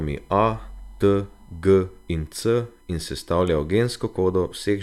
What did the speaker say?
A, T, G in C in sestavljajo gensko kodo vseh